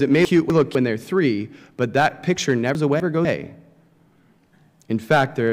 it may look cute when they're three, but that picture never goes away. In fact, there